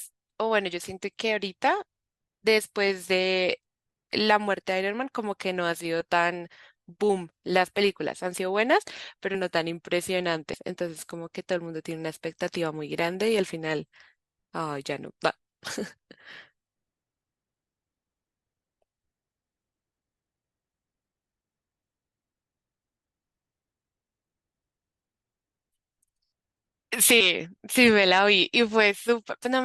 o bueno, yo siento que ahorita, después de la muerte de Iron Man, como que no ha sido tan boom. Las películas han sido buenas, pero no tan impresionantes. Entonces, como que todo el mundo tiene una expectativa muy grande y al final, ay, ya no. Sí, sí, me la vi y fue súper, pues no